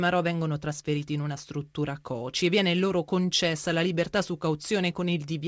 Marò vengono trasferiti in una struttura coci e viene loro concessa la libertà su cauzione con il